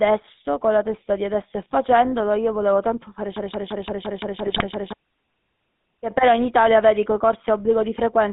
adesso, con la testa di adesso e facendolo, io volevo tanto fare Che però in Italia, vedi, con i corsi a obbligo di frequenza